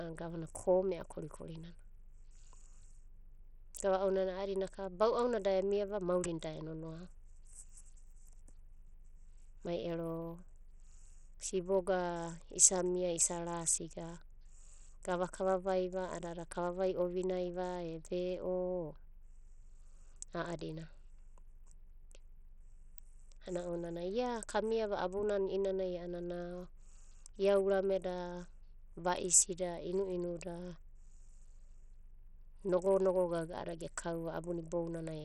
a'ana gavana kome'a korikorinana. Gava ounanai a'adina akava? Bau'auna da emiava maurina da enonoa. Mai ero siboga isa mia isa rasiga gava kavavaiva a'adada, kavavai ovinai va e ve'o a'adina. A'ana ounanai ia kamiava abunana ia i'inanai a'ana ia urameda vaisida inuiinu da nogonogo gaga'a da gekau ro'ava abuna ibounanai